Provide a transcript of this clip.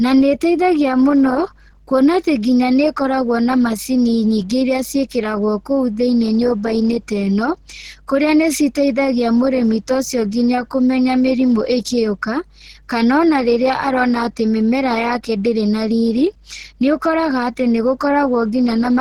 na nĩ ĩteithagia mũno, kuona atĩ nĩ ĩkoragwo na macini nyingĩ iria ciĩkĩ ragwo thĩiniĩ nyũmba-inĩ ta ĩno, kũrĩa nĩ citeithagia mũrĩmi ta ũcio nginya kũmenya mĩrimũ ĩgĩũka, kana ona rĩrĩa arona mĩmera yake ndĩrĩ na riri, nĩ ũkoraga atĩ ĩigũkoragwo nginya na